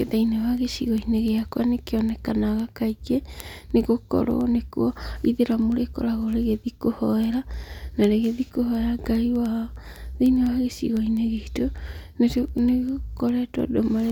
thĩiniĩ wa gĩcigo-inĩ gĩakwa nĩ kĩonekanaga kaingĩ nĩ gũkorwo nĩ kuo Ithĩramu rĩkoragwo rĩgĩthiĩ kũhoera na rĩgĩthiĩ kũhoya Ngai wao.Thĩiniĩ wa gĩcigo-inĩ gĩtũ, nĩ gũkoretwo andũ marĩ